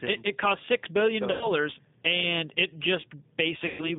it, it cost six billion dollars, and it just basically